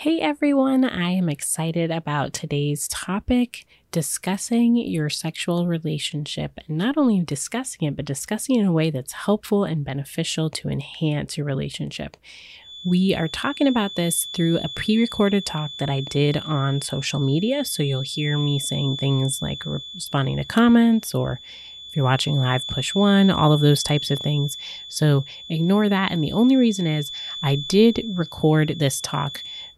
Hey everyone, I am excited about today's topic discussing your sexual relationship. And not only discussing it, but discussing it in a way that's helpful and beneficial to enhance your relationship. We are talking about this through a pre recorded talk that I did on social media. So you'll hear me saying things like responding to comments or if you're watching live, push one, all of those types of things. So ignore that. And the only reason is I did record this talk